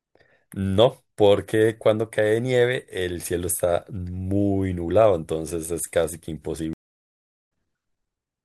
No, porque cuando cae nieve el cielo está muy nublado, entonces es casi que imposible.